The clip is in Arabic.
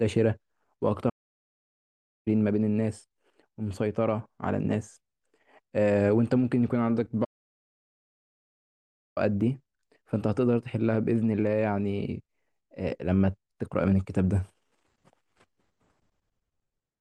المنتشرة وأكتر منتشرين ما بين الناس ومسيطرة على الناس آه، وأنت ممكن يكون عندك بعض العقد دي فأنت هتقدر تحلها بإذن الله يعني آه، لما تقرأ من الكتاب ده